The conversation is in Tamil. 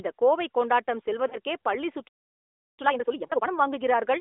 இந்த கோவை கொண்டாட்டம் செல்வதற்கே பள்ளி சுற்றுலா என்று சொல்லி எவ்வளவு பணம் வாங்குகிறார்கள்?